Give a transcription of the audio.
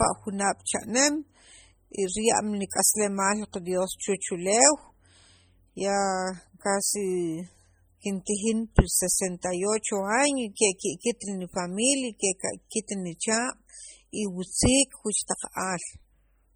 junaab' cha'neem y riya'm nik'aslemaal li qa Dios chuwach uleew ya casi kintijin pil sesenta y ocho año keki'kit ni familia keka'kit nichaaq' y wutziik wich taq aal